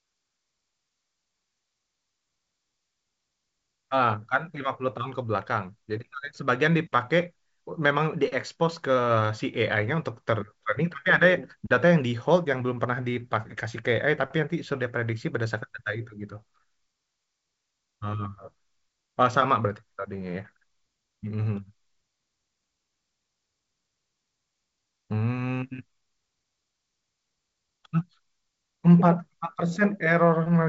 Ah, kan lima puluh tahun ke belakang. Jadi sebagian dipakai memang diekspos ke si AI-nya untuk tertraining, tapi ada data yang di hold yang belum pernah dipakai kasih ke AI, tapi nanti sudah prediksi berdasarkan data itu gitu. Ah. Oh, sama berarti tadinya ya. Mhm. Hmm. Hmm, Empat persen error